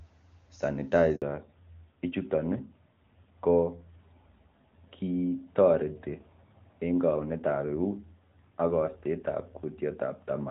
Sanitizers ichuton ko kitoreti en kaunet ab eut ak kosteet ab kutiet ab taman